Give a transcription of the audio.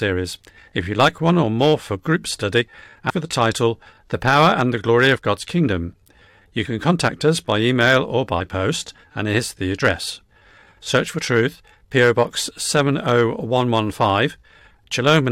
series. If you like one or more for group study, ask for the title The Power and the Glory of God's Kingdom. You can contact us by email or by post, and here's the address. Search for Truth, PO Box 70115, Chilomoni,